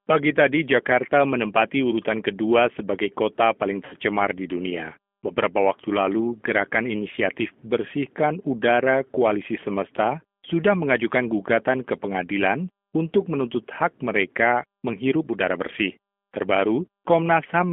Pagi tadi, Jakarta menempati urutan kedua sebagai kota paling tercemar di dunia. Beberapa waktu lalu, gerakan inisiatif Bersihkan Udara Koalisi Semesta sudah mengajukan gugatan ke pengadilan untuk menuntut hak mereka menghirup udara bersih. Terbaru, Komnas HAM